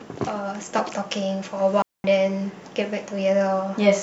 uh stop talking for a while then get back together or